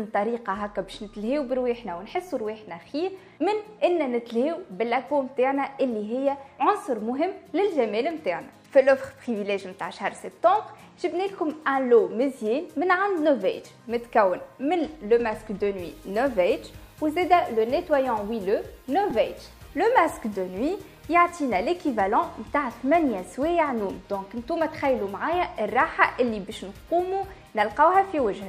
طريقه هكا باش نتلهيو برويحنا ونحسوا رويحنا خير من ان نتلهيو بالاكو نتاعنا اللي هي عنصر مهم للجمال نتاعنا في لوفر بريفيليج نتاع شهر سبتمبر جبنا لكم ان لو مزيان من عند نوفيج متكون من لو ماسك دو نوي نوفيج وزاد لو نيتوايون ويلو نوفيج لو ماسك دو نوي يعطينا ليكيفالون تاع 8 سوايع نوم دونك نتوما تخيلوا معايا الراحه اللي باش نقومو نلقاوها في وجهنا